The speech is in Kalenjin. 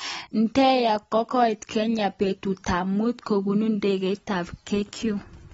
Deya kokoit kenya betut tab mut kobunu indegeit tab KQ.